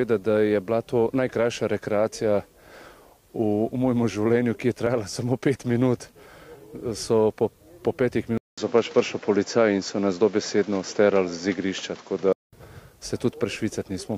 povedati, da je bila to najkrajša rekreacija v, v mojem življenju, ki je trajala samo pet minut. So po, po petih minutah so pač prišli policaji in so nas dobesedno sterali z igrišča, tako da se tudi prešvicati nismo